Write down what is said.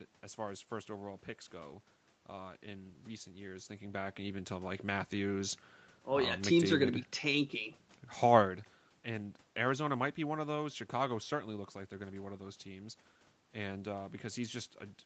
as far as first overall picks go uh, in recent years. Thinking back and even to like Matthews. Oh yeah, um, teams are going to be tanking hard and Arizona might be one of those. Chicago certainly looks like they're going to be one of those teams, and uh, because he's just a